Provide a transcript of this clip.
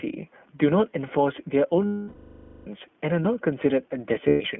do not enforce their own regulations and are not considered a destination